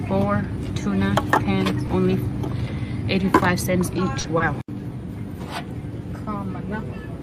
Four tuna can only 85 cents each Wow Không mà nó